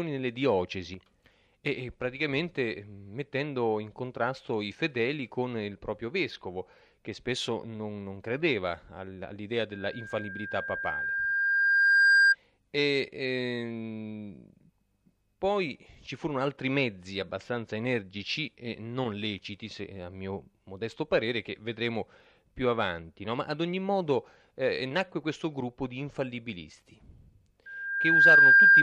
nelle diocesi e, e praticamente mm, mettendo in contrasto i fedeli con il proprio vescovo, che spesso non, non credeva all'idea della infallibilità papale. E, e, ehm, poi ci furono altri mezzi abbastanza energici e non leciti, se, eh, a mio modesto parere, che vedremo più avanti. No? Ma ad ogni modo eh, nacque questo gruppo di infallibilisti che usarono tutti i